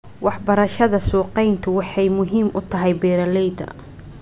Waxbarashada suuqgeyntu waxay muhiim u tahay beeralayda.